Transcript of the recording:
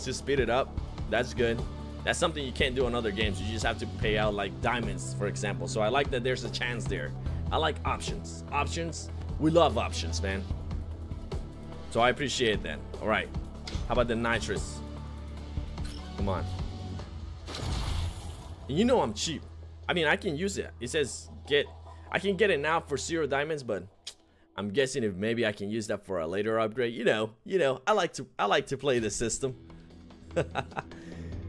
to speed it up. That's good. That's something you can't do in other games. You just have to pay out like diamonds, for example. So I like that there's a chance there. I like options. Options, we love options, man. So I appreciate that. All right, how about the nitrous? Come on. And you know I'm cheap. I mean, I can use it. It says get. I can get it now for zero diamonds, but I'm guessing if maybe I can use that for a later upgrade. You know, you know, I like to I like to play the system.